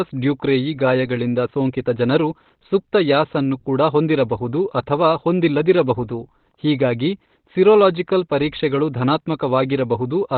ducreyi ಗಾಯಗಳಿಂದ ಸೋಂಕಿತ ಜನರು ಸುಪ್ತ ಯಾಸ಼ನ್ನು ಕೂಡ ಹೊಂದಿರಬಹುದು ಅಥವಾ ಹೊಂದಿಲ್ಲದಿರಬಹುದು, ಹೀಗಾಗಿ ಸಿರೊಲಾಜಿಕಲ್ ಪರೀಕ್ಷೆಗಳು ಧನಾತ್ಮಕವಾಗಿರಬಹುದು